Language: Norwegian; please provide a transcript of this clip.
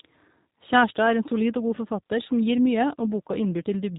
Kjærstad er en solid og god forfatter som gir mye, og boka innbyr til